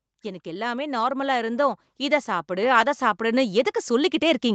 எனக்கு எல்லாமே நார்மலா இருந்தும் இத சாப்பிடு அதை சாப்பிடு என்று எதுக்கு சொல்லிக்கிட்டே இருக்கீங்க